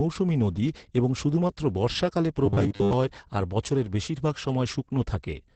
মৌসুমী নদী এবং শুধুমাত্র বর্ষাকালে প্রবাহিত হয় আর বছরের বেশিরভাগ সময় শুকনো থাকে।